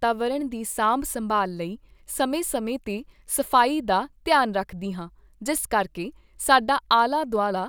ਵਾਤਾਵਰਨ ਦੀ ਸਾਂਭ ਸੰਭਾਲ ਲਈ ਸਮੇਂ-ਸਮੇਂ 'ਤੇ ਸਫ਼ਾਈ ਦਾ ਧਿਆਨ ਰੱਖਦੀ ਹਾਂ, ਜਿਸ ਕਰਕੇ ਸਾਡਾ ਆਲਾ ਦੁਆਲਾ